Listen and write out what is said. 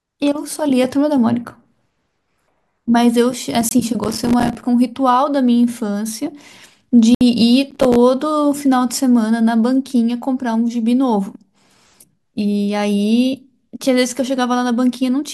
Eu só lia Turma da Mônica. Mas eu, che- assim, chegou a ser uma época, um ritual da minha infância de ir todo final de semana na banquinha comprar um gibi novo. E aí, tinha vezes que eu chegava lá na banquinha, não